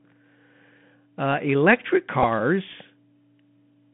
Uh, electric cars